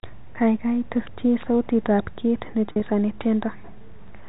Gaigai tesyi sautitab kiit nechesani tyendo